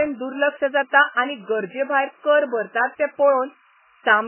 दुर्लक्ष जाता आनी गरजेभायर कर भरतात तें पळोवन सामकी